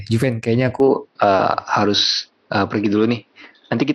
Juven, kayaknya aku eh, harus eh, pergi dulu nih. Nanti kita